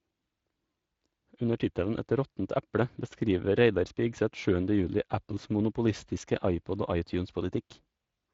Under tittelen "Et råttent eple" beskriver Reidar Spigseth 7. juli Apples monopolistiske iPod- og iTunes-politikk.